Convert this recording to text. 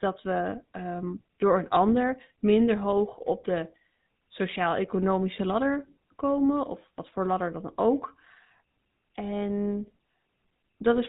dat we ehm, door een ander minder hoog op de sociaal-economische ladder komen, of wat voor ladder dan ook. En dat is